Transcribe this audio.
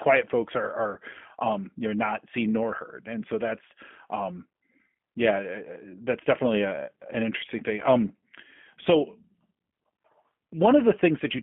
quiet folks are are um you know not seen nor heard and so that's um yeah uh, uh, that's definitely a, an interesting thing um so one of the things that you